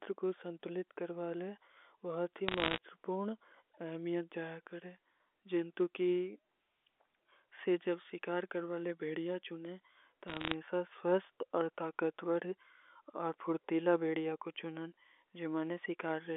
କୋ ସଂତୁଲିତ କରଵାଲେ ଵହାଥୀ ମହତ୍ରପୂନ ଏହମିଯତ ଜାଯା କରେଂ। ଜିନ୍ତୁ କୀ ସେ ଜବ ସିକାର କରଵାଲେ ବେଡିଯା ଚୁନେଂ ତା ହମେଶା ସ୍ଵସ୍ତ ଔର ତାକତ୍ଵର ଔର ଫୂର୍ତୀଲା ବେଡିଯା କୋ ଚୁନନ, ଜିମାନେ ସିକାର